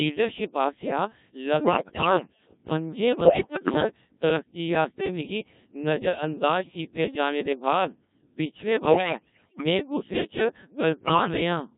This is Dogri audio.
लीडरशिप आसेआ लगातार पं'जें बʼरें तक्कर तरक्की आस्तै मिगी नजरअंदाज कीते जाने दे बाद पिछले बʼरै में गुस्से च गलतान रेहां।